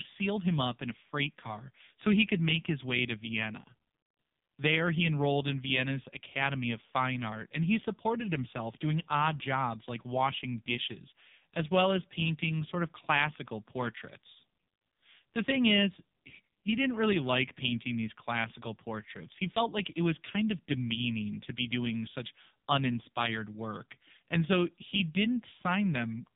sealed him up in a freight car so he could make his way to Vienna. There, he enrolled in Vienna's Academy of Fine Art, and he supported himself doing odd jobs like washing dishes, as well as painting sort of classical portraits. The thing is, he didn't really like painting these classical portraits. He felt like it was kind of demeaning to be doing such uninspired work, and so he didn't sign them